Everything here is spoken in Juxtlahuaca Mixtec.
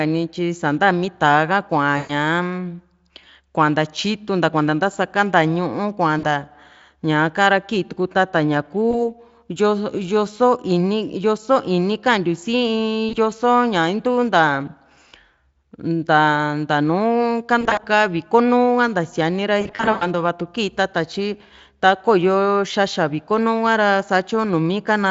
kani nityi san´ta mii tá´a ha kuaa ñaa-m kuanta tyitunda kuanta ntasakanta ñuu kuanta ñaa ka ra kii tuku tata ñakuu yo yo´so íni yo´so, íni kantiu si in yoso ña intu nta nta nta nùù kantaka viko nuu ha nta síani ra ika vantua vatu kii tata tyi takoyo xaxa viko nuu ha´ra satyo numi kana